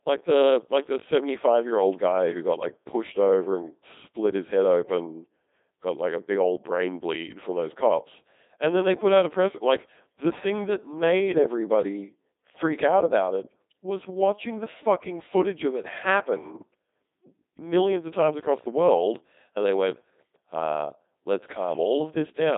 Like the like the 75-year-old guy who got like pushed over and split his head open, got like a big old brain bleed from those cops. And then they put out a press like the thing that made everybody freak out about it was watching the fucking footage of it happen millions of times across the world and they went uh let's calm all of this down